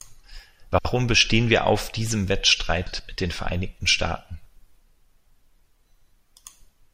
Warum bestehen wir auf diesem Wettstreit mit den Vereinigten Staaten?